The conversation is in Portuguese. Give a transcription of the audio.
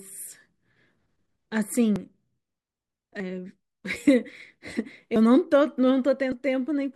assim, eu não tô, não tô tendo tempo nem